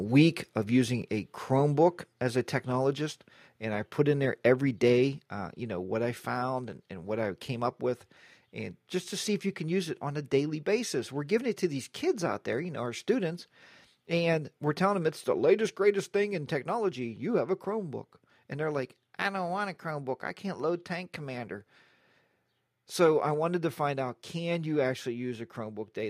week of using a Chromebook as a technologist, and I put in there every day, uh, you know, what I found and, and what I came up with and just to see if you can use it on a daily basis. We're giving it to these kids out there, you know, our students, and we're telling them it's the latest, greatest thing in technology. You have a Chromebook. And they're like, I don't want a Chromebook. I can't load Tank Commander. So I wanted to find out can you actually use a Chromebook day